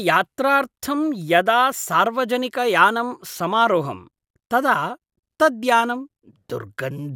यात्रार्थं यदा सार्वजनिकयानम् समारोहम् तदा तद्यानं दुर्गन्धयुक्तं